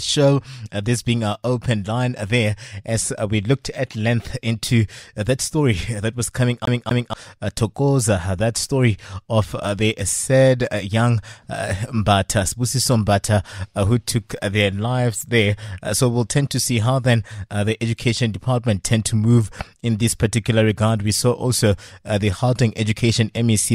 show. Uh, this being our open line there as uh, we looked at length into that story that was coming Tokoza, that story of the said young uh, Mbata, who took their lives there. so we'll tend to see how then the education department tend to move in this this particular regard, we saw also uh, the halting Education MEC